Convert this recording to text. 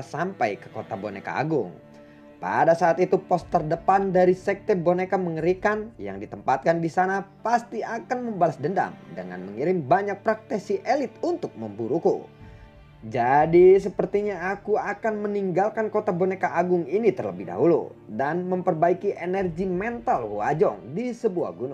sampai ke kota boneka agung. Pada saat itu poster depan dari sekte boneka mengerikan yang ditempatkan di sana pasti akan membalas dendam dengan mengirim banyak praktisi elit untuk memburuku. Jadi sepertinya aku akan meninggalkan kota boneka agung ini terlebih dahulu dan memperbaiki energi mental Wajong di sebuah